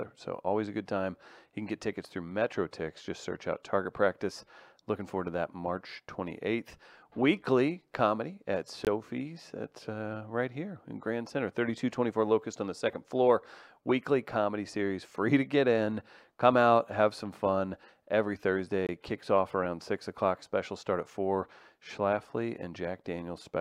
So always a good time. You can get tickets through Metro Just search out Target Practice. Looking forward to that March 28th. Weekly comedy at Sophie's. That's uh, right here in Grand Center, 3224 Locust on the second floor. Weekly comedy series, free to get in. Come out, have some fun every Thursday. Kicks off around 6 o'clock. Specials start at 4. Schlafly and Jack Daniels